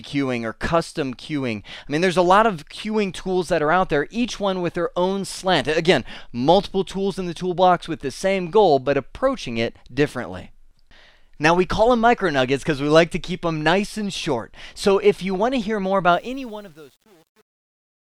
queuing or custom queuing. I mean, there's a lot of queuing tools that are out there, each one with their own slant. Again, multiple tools in the toolbox with the same goal, but approaching it differently. Now, we call them micro nuggets because we like to keep them nice and short. So, if you want to hear more about any one of those tools, feel free to leave it in the